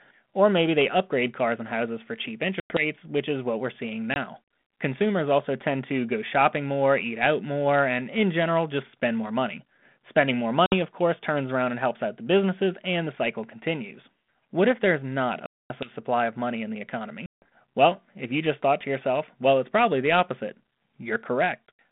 Or maybe they upgrade cars and houses for cheap interest rates, which is what we're seeing now. Consumers also tend to go shopping more, eat out more, and in general, just spend more money. Spending more money, of course, turns around and helps out the businesses, and the cycle continues. What if there's not a supply of money in the economy? Well, if you just thought to yourself, well, it's probably the opposite, you're correct.